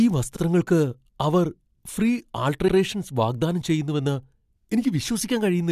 ഈ വസ്ത്രങ്ങൾക്ക് അവർ ഫ്രീ ആൾട്ടറേഷൻസ് വാഗ്ദാനം ചെയ്യുന്നുവെന്ന് എനിക്ക് വിശ്വസിക്കാൻ കഴിയുന്നില്ല!